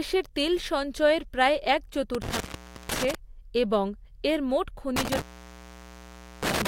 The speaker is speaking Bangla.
দেশের তেল সঞ্চয়ের প্রায় এক চতুর্থাংশ এবং এর মোট খনিজ